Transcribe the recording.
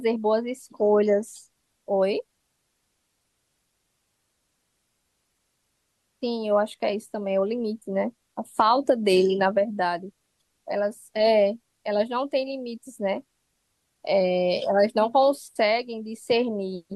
fazer boas escolhas. Oi? Sim, eu acho que é isso também, é o limite, né? A falta dele, na verdade. Elas, é, elas não têm limites, né? É, elas não conseguem discernir